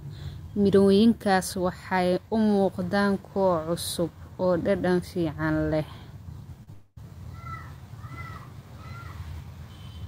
miroyinkas waxay umugdan kuwa cusub oo dadan fican leh,